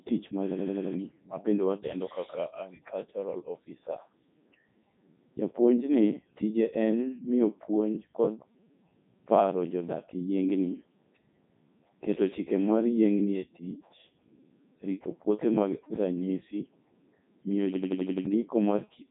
tich mar yiengni ma be wadendo kaka agricultural officer. Japuonjni tije en miyo puonj kod paro jodak yiengni. Keto chike mag yiengni e tich. Rito puothe mag ranyisi. Miyo ndiko mar